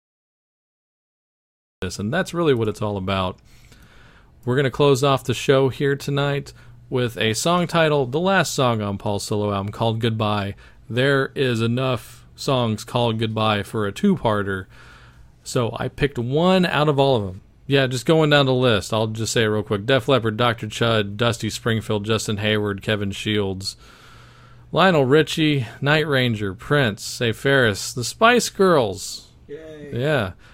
this. And that's really what it's all about. We're going to close off the show here tonight with a song titled The Last Song on Paul's solo album called Goodbye. There is enough songs called Goodbye for a two parter. So I picked one out of all of them. Yeah, just going down the list, I'll just say it real quick Def Leppard, Dr. Chud, Dusty Springfield, Justin Hayward, Kevin Shields, Lionel Richie, Night Ranger, Prince, Save Ferris, The Spice Girls. Yay. Yeah.